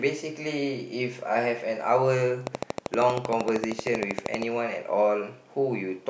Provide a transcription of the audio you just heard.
basically If I have an hour long conversation with anyone at all who would you talk